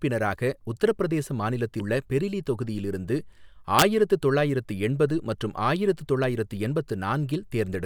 உறுப்பினராக உத்தரப் பிரதேச மாநிலத்திலுள்ள பொிலி தொகுதியிலிருந்து ஆயிரத்து தொள்ளாயிரத்து எண்பது மற்றும் ஆயிரத்து தொள்ளாயிரத்து எண்பத்து நான்கில்